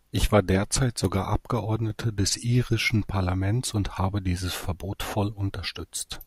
Ich war derzeit sogar Abgeordnete des irischen Parlaments und habe dieses Verbot voll unterstützt.